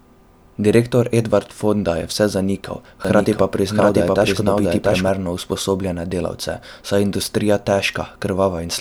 Direktor Edvard Fonda je vse zanikal, hkrati pa priznal, da je težko dobiti primerno usposobljene delavce, saj je industrija težka, krvava in